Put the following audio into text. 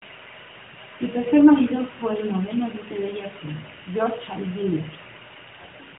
Su tercer marido fue el noveno Duque de Jersey, Georges Child-Villiers.